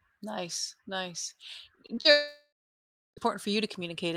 Nice, nice. Jerry, important for you to communicate